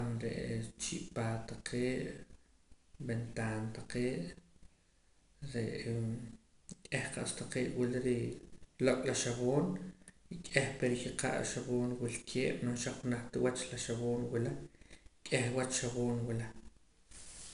re'ee chii' paat taqee' wentaana taqee' re'ee k'eh qa'sa taqee' wula re'ee lok' la laxab'oon y k'eh periki qa' xab'oon wilkee' man xajunaj ta wach la xab'oon wula k'eh wach xab'oon wula